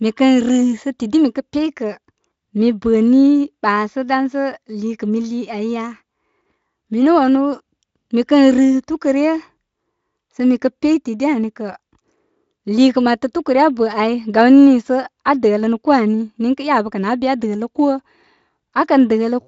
mi kən rii sətidi mi kən pey kə mi bə nii ɓa sə' dan sə' liikə' mi lii aya? Mi nə' wanu mi kən rii fukə re sə mikə pey tidi ani kə lii kə matə tukə re aa bəə ai gawni nii səaa dələnə kobarobar ani, niŋkə' ɛabə kə' nabarabar aa bee aa dələlə kobarobar. A'a kən dələ